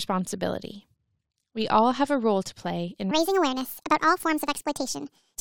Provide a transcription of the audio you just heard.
responsibility. We all have a role to play in raising awareness about all forms of exploitation